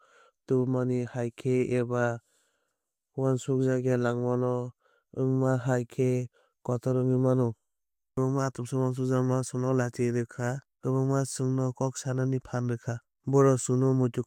tubumani hai khe eba uansukya langmao wngma hai khe kotor wngwi mano. Kwbangma atumsa wanajakma chwngno lachi rwkha kwbangma chwngno kok sanani phan rwkha. Bohrok chwngno muitu